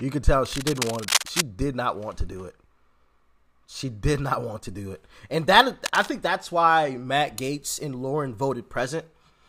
You could tell she didn't want she did not want to do it. She did not want to do it. And that I think that's why Matt Gaetz and Lauren voted present